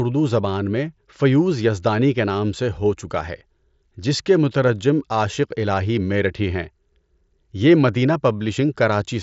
اردو زبان میں فیوض یزدانی کے نام سے ہو چکا ہے جس کے مترجم عاشق الٰہی میرٹھی ہیں۔ یہ مدینہ پبلشنگ کراچی